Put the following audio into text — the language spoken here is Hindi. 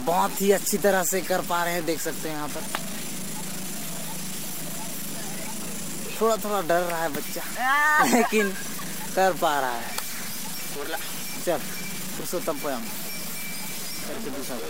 बहुत ही अच्छी तरह से कर पा रहे हैं देख सकते हो यहाँ पर थोड़ा थोड़ा डर रहा है बच्चा ah. लेकिन कर पा रहा है चल पुरुषोत्तम पोयम करके दिखा